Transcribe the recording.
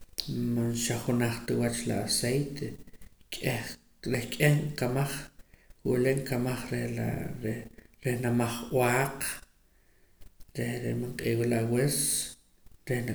man xajunaj ta wach la aceite k'eh reh k'eh nkamaj wula nkamaj reh laa reh reh namaj b'aaq reh re' man q'ewala awis reh